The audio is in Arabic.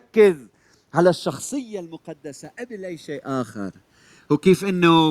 تركز على الشخصيه المقدسه قبل اي شيء اخر وكيف انه